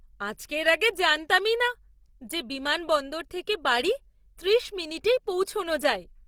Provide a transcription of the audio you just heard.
আজকের আগে জানতামই না যে বিমানবন্দর থেকে বাড়ি ত্রিশমিনিটেই পৌঁছানো যায়।